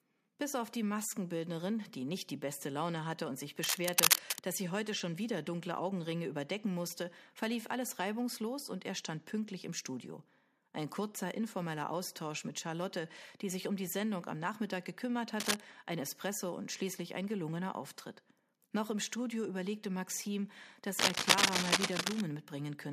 Bis auf die Maskenbildnerin, die nicht die beste Laune hatte und sich beschwerte, dass sie heute schon wieder dunkle Augenringe überdecken musste, verlief alles reibungslos und er stand pünktlich im Studio. Ein kurzer informeller Austausch mit Charlotte, die sich um die Sendung am Nachmittag gekümmert hatte, ein Espresso und schließlich ein gelungener Auftritt. Noch im Studio überlegte Maxim, dass er Clara mal wieder Blumen mitbringen